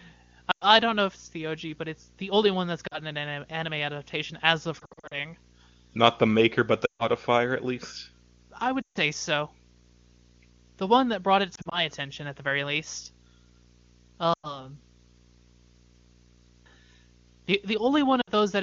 I, I don't know if it's the OG, but it's the only one that's gotten an anim- anime adaptation as of recording. Not the maker, but the codifier, at least. I would say so. The one that brought it to my attention, at the very least. Um. The the only one those that